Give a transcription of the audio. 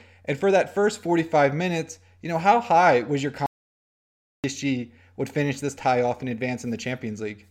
And for that first 45 minutes, you know, how high was your confidence PSG would finish this tie off and advance in the Champions League?